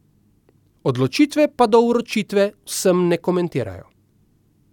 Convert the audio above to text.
Odločitve pa do vročitve vsem ne komentirajo.